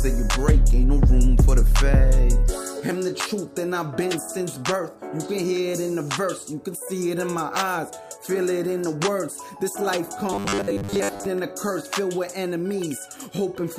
that you break. Ain't no room for the fades. MthaTruth and I've been since birth. You can hear it in the verse, you can see it in my eyes, feel it in the words. This life come with a gift and a curse, filled with enemies, hoping for